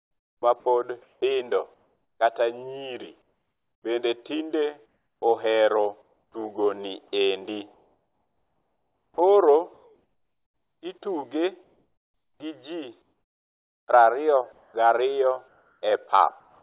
mapod tindo kata nyiri bende tinde ohero tugoni endi. Koro ituge go ji piero ariyo gi ariyo [22] e pap.